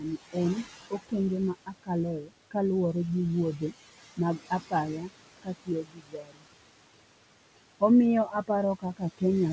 ni en okenge ma akaloe kaluwore gi wuodhe mag apaya ka atiyo gi gari. Omiyo aparo kaka Kenya